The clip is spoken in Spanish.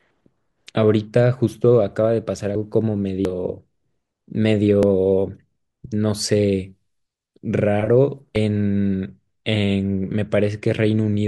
ahorita justo acaba de pasar algo como medio, medio, no sé, raro en, en, me parece que Reino